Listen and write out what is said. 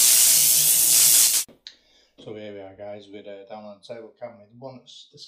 So here we are, guys. We're uh, down on the table with The one that's